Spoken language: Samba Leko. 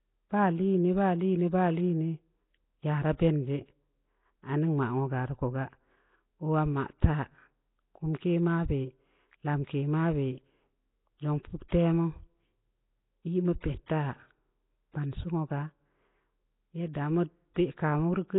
ba liin neh-ba liin neh-ba liin neh, ya raaa betn jeh, an ning maa nwoga rii ko gaa, oowaa, maa taa, kumke maaa beh, lamke mabe, zong puktemu, ii mu pet taa, gbansii woga, yedda mu bee kah mu rii